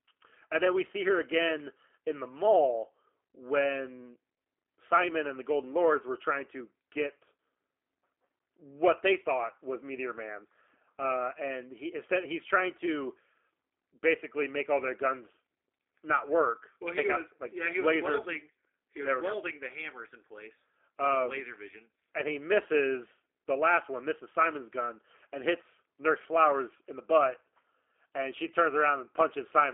And then we see her again in the mall when Simon and the Golden Lords were trying to get what they thought was Meteor Man. Uh, and he instead he's trying to basically make all their guns not work. Well, he was out, like yeah, he was welding. He was welding the hammers in place um, laser vision, and he misses the last one, misses Simon's gun, and hits Nurse Flowers in the butt, and she turns around and punches Simon,